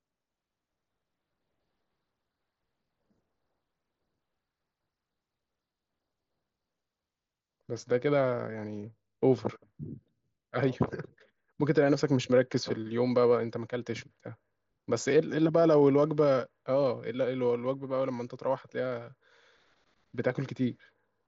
بس ده كده يعني اوفر ايوه ممكن تلاقي نفسك مش مركز في اليوم بقى, بقى انت ما اكلتش وبتاع بس ايه- الا بقى لو الوجبة اه الا لو الوجبة بقى لما انت تروح هتلاقيها بتاكل كتير